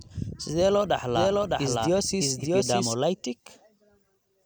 Sidee loo dhaxlaa ichthyosis epidermolytic?